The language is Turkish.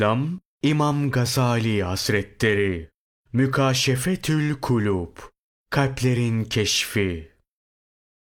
İmam Gazali Hazretleri Mükaşefetül Kulub Kalplerin Keşfi